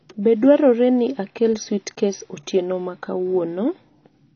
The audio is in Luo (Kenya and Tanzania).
Be dwarore ni akel suitkes otieno ma kawuono?